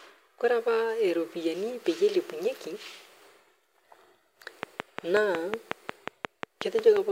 kore apaa iropiyani peyie eilepunyeki naa ketejoki apa